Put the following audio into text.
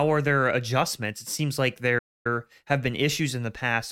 are their adjustments? It seems like there have been issues in the past